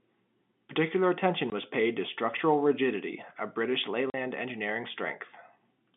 Particular attention was paid to structural rigidity, a British Leyland engineering strength.